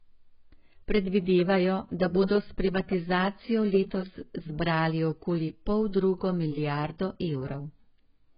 Predvidevajo, da bodo s privatizacijo letos zbrali okoli poldrugo milijardo evrov.